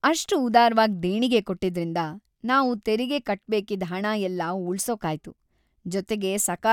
ಅಷ್ಟ್‌ ಉದಾರವಾಗ್ ದೇಣಿಗೆ ಕೊಟ್ಟಿದ್ರಿಂದ, ನಾವು ತೆರಿಗೆ ಕಟ್ಬೇಕಿದ್‌ ಹಣ ಎಲ್ಲ‌ ಉಳ್ಸೋಕಾಯ್ತು, ಜೊತೆಗೆ